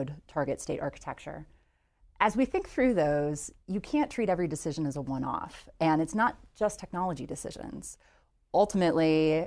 target state architecture as we think through those, you can't treat every decision as a one off. And it's not just technology decisions. Ultimately,